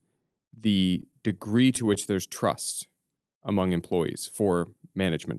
the degree to which there's trust among employees for management,